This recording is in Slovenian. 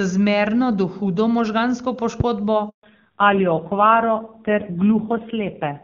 z zmerno do hudo možgansko poškodbo ali okvaro ter gluhoslepe.